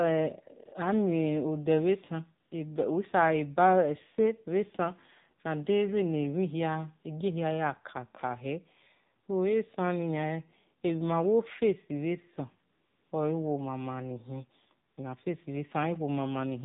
amieo-de-bhe esan enemi ramude bhe-nemhin hia ya-kaka he soo bhe esani-nia so abima face bhesan ohe-nikhin nisaboleba